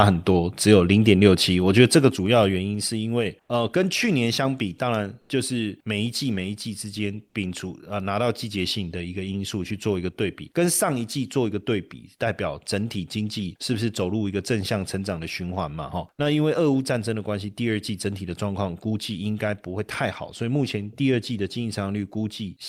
很多，只有零点六七。我觉得这个主要的原因是因为，呃，跟去年相比，当然就是每一季每一季之间，摒除呃拿到季节性的一个因素去做一个对比，跟上一季做一个对比，代表整体经济是不是走入一个正向成长的循环嘛？哈，那因为俄乌战争的关系，第二季整体的状况估计应该不会太好，所以目前第二季的经营增长率估计